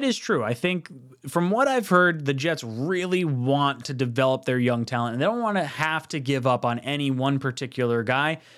is true. I think from what I've heard, the Jets really want to develop their young talent and they don't want to have to give up on any one particular guy.